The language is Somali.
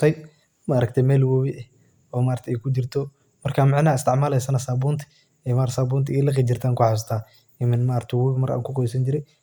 maaragtay meel woowi eeh oo maaragtay AA kijirtoh, macanaha isticmaleeysoh sabuunta, Aya lagi jeertay Aya ku xasustah, ee maaragtay markan kubQawesani jeeray